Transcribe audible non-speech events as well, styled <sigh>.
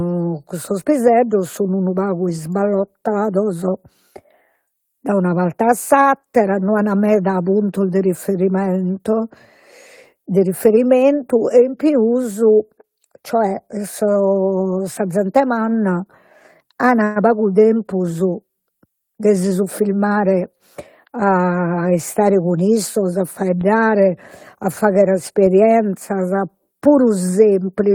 <hesitation> cussos piseddos sun unu pagu isballottados dai una parte a s'attera, no an meda puntos de riferimento de riferimentu' e in pius cioè in sos <hesitation> sa zente manna an pagu tempus de si suffirmare a <hesitation> istare cun issos a faeddare, a fagher esperienzias puru semplizes,